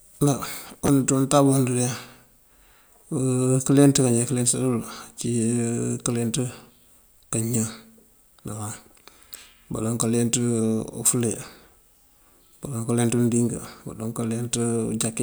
Á wund ţun untab und de, këleenţ ngëje kaleenţa ţul ací kaleenţ kañaan: baloŋ kaleenţ ufule, baloŋ kaleenţ ţul undingá, baloŋ kaleenţ ujakin,